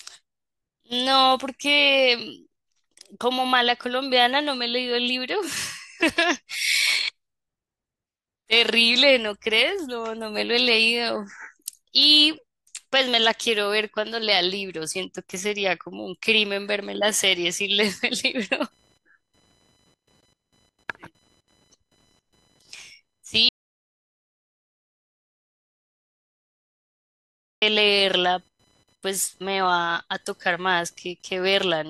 No, porque como mala colombiana no me he leído el libro. Terrible, ¿no crees? No, no me lo he leído. Y pues me la quiero ver cuando lea el libro. Siento que sería como un crimen verme la serie sin leer el libro. Sí, leerla pues me va a tocar más que, que verla, ¿no?